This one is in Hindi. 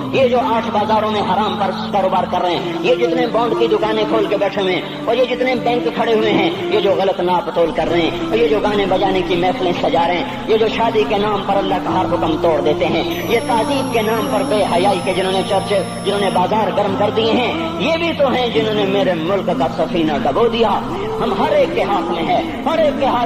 ये जो आठ बाजारों में हराम पर कारोबार कर रहे हैं ये जितने बॉन्ड की दुकानें खोल के बैठे हुए हैं और ये जितने बैंक खड़े हुए हैं ये जो गलत नाप तोल कर रहे हैं और ये जो गाने बजाने की महफिलें सजा रहे हैं ये जो शादी के नाम पर अल्लाह का हर हुक्म तोड़ देते हैं ये ताजीब के नाम पर बेहयाई के जिन्होंने चर्च जिन्होंने बाजार गर्म कर दिए हैं ये भी तो हैं जिन्होंने मेरे मुल्क का सफीना डबो दिया हम हर एक के हाथ में है हर एक के हाथ